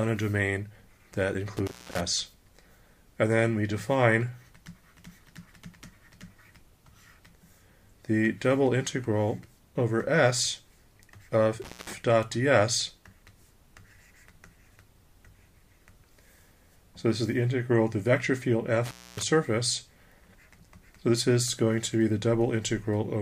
on a domain that includes S. And then we define the double integral over S of f dot ds. So this is the integral of the vector field f surface. So this is going to be the double integral